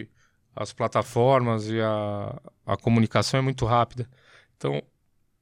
as plataformas e a, a comunicação é muito rápida. Então,